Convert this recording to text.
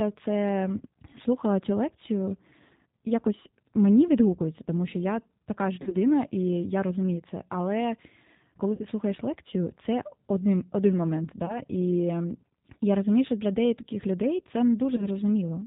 я це слухала цю лекцію, якось мені відгукується, тому що я така ж людина і я розумію це. Але коли слухаєш лекцію, це одним, один момент. да? І я розумію, що для деяких людей це не дуже зрозуміло.